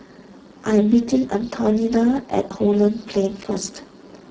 I'm meeting Antonina at Holland Plain first